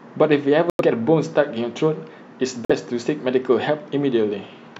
but if you ever get A bone stuck in your throat it's best to seek medical help immediately